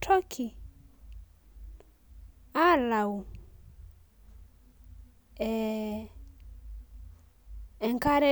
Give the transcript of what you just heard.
nimitoki alau enkare